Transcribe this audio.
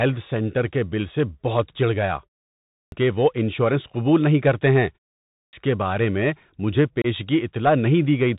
health centre کے bill سے بہت چڑ گیا کیونکہ وہ انشورنس قبول نہیں کرتے ہیں جس کے بارے میں مجھے پیشگی اطلاع نہیں دی گئی